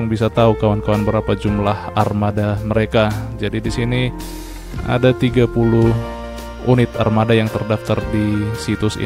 bisa tahu kawan-kawan berapa jumlah armada mereka jadi di sini ada 30 unit armada yang terdaftar di situs